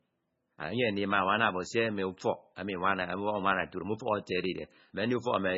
and unyem ndima owu ana oro esi mme ufọk emi nwan, emi nwan oro otude me ufọk oro etied didie me ndi ufok emi